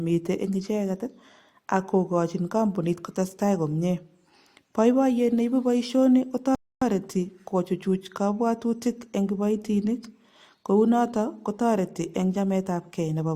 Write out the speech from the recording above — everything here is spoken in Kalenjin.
nemiten en icheket ii ak kokojin kompunit kotestai komie boiboiyet neibu boisioni kotoreti kochuchuch kobwotutik en kiboitink kounoton kotoreti en chametab kee nebo